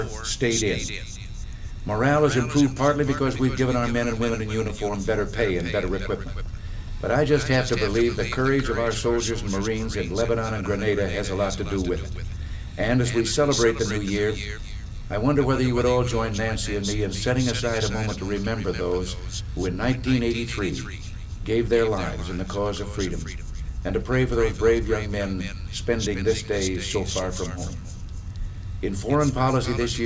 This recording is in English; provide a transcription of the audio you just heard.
stayed in. Morale has improved partly because we've given our men and women in uniform better pay and better equipment. But I just have to believe the courage of our soldiers and Marines in Lebanon and Grenada has a lot to do with it. And as we celebrate the new year, I wonder whether you would all join Nancy and me in setting aside a moment to remember those who in 1983 gave their lives in the cause of freedom and to pray for those brave young men spending this day so far from home. In foreign policy this year,